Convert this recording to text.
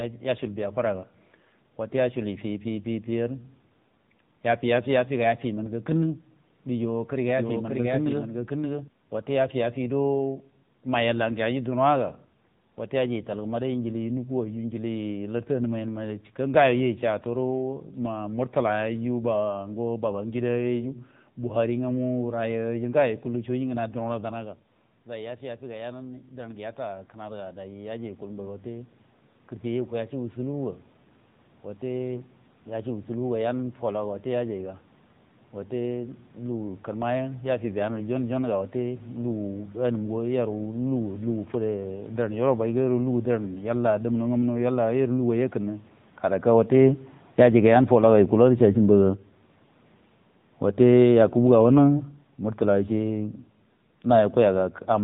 wute biyafra ga a cul fi fi ngrim nge yafi yafimun kakkin wo kirigo yefenni yiman kakkinwo wote yefi yafigudo mai yallange yaji dunange a yaji yebe ge yinugoi yu larti anun anun ngayo murtelay u ngo babangida yo ye buhari ngamu wura ye yu ngayo wukula soji nge natimai gewo ya yan diran yatta a kina harga yaci yukul mbaga wute kirti yikoi ya silbu wute yojigu nge sulguwa wute lugu kirmai yo yafiti gan zone zone nga anum ma yuru lugu lugu fude dan yerobai, yeru lugu diran yella yella garu ikiman ni wute yajigi yan hologa yajige mba ga wute yakubu gawon no yo yu murtala gen nayaku